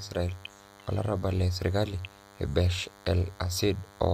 Israel olarabal le serikali e Bashar al-Assad o